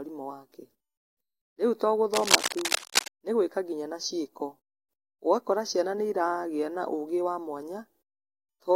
mwarimũ wake, rĩu to gũthoma tu, nĩ gwĩka ngina na ciĩko, ũgakora ciana nĩ iragia na ũgĩ wa mwanya,